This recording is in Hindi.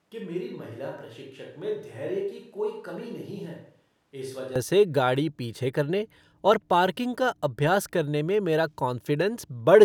कि मेरी महिला प्रशिक्षक में धैर्य की कोई कमी नहीं है, इस वजह से गाड़ी पीछे करने और पार्किंग का अभ्यास करने में मेरा कॉन्फ़िडेंस बढ़